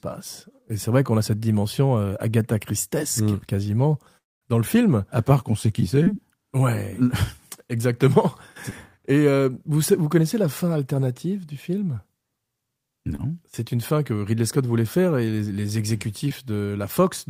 l'espace. Et c'est vrai qu'on a cette dimension euh, Agatha Christesque mmh. quasiment dans le film. À part qu'on sait qui c'est. Ouais, exactement. Et euh, vous, vous connaissez la fin alternative du film Non. C'est une fin que Ridley Scott voulait faire et les, exécutifs de la Fox,